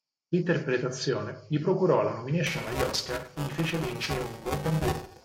L'interpretazione gli procurò la nomination agli Oscar e gli fece vincere un Golden Globe.